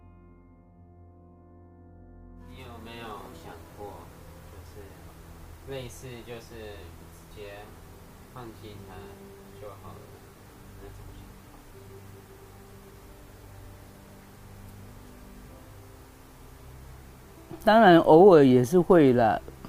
当然，偶尔也是会啦，